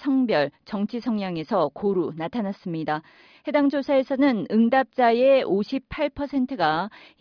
성별, 정치 성향에서 고루 나타났습니다. 해당 조사에서는 응답자의 58%가